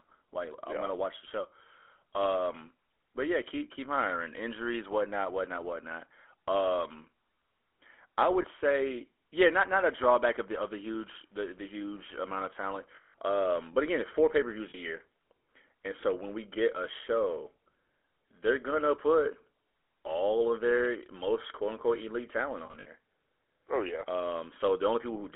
Like, I'm yeah. gonna watch the show. Um, but yeah, keep keep hiring. Injuries, whatnot, whatnot, whatnot. Um, I would say yeah, not not a drawback of the of the huge the, the huge amount of talent. Um, but again, four pay per views year. And so when we get a show, they're gonna put all of their most quote unquote elite talent on there. Oh yeah. Um. So the only people who